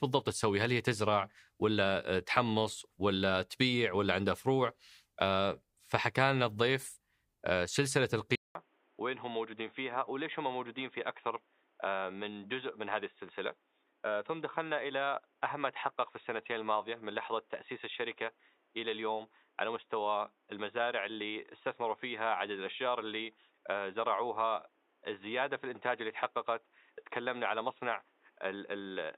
بالضبط تسوي؟ هل هي تزرع ولا تحمص ولا تبيع ولا عندها فروع؟ فحكى لنا الضيف سلسله القيمه وين هم موجودين فيها وليش هم موجودين في اكثر من جزء من هذه السلسله. آه، ثم دخلنا الى اهم ما تحقق في السنتين الماضيه من لحظه تاسيس الشركه الى اليوم على مستوى المزارع اللي استثمروا فيها، عدد الاشجار اللي آه، زرعوها، الزياده في الانتاج اللي تحققت، تكلمنا على مصنع